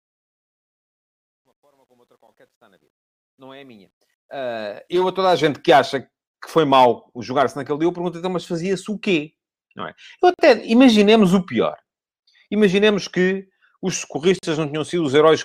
acho que sim, acho que é uma forma como outra qualquer de estar na vida. Não é a minha. Uh, eu a toda a gente que acha que foi mal jogar-se naquele dia, eu pergunto então, mas fazia-se o quê? Não é? Eu até, imaginemos o pior. Imaginemos que os socorristas não tinham sido os heróis